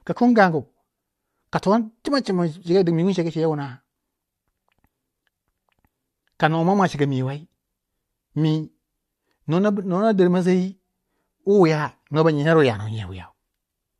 kato cima cima mi wung cegu ce wuna kanuwa mwama cika mi wei mi nona der masayi wu wiya noba nyi ner wu ya nu nyiya wuyau